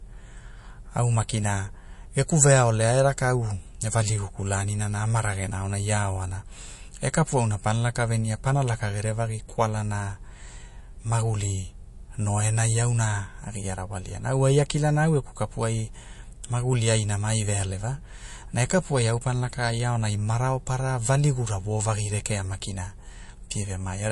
au makina geku ve aolea e rakau e valiguku lanina na ama ragena aonai ia wana, e kapu auna pana laka venia pana laka gere vagi kwalana, maguli, no enai auna, agia rawaliana, au ai akilana au geku kapuai, maguli ai nama ai vealeva, na e kapuai au pana lakai aonai ma raopara. valigura wovagi rekea makina, pie ve mai era